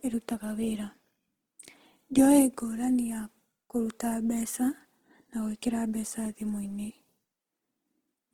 ĩrutaga wĩra. Ndioĩ ngũrani ya kũruta mbeca na gwĩkĩra mbeca thimũ-inĩ.